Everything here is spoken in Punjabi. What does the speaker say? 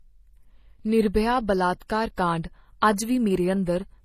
ਨਿਰਭਯਾ ਬਲਾਤਕਾਰ ਕਾਂਡ ਅੱਜ ਵੀ ਮੇਰੇ ਅੰਦਰ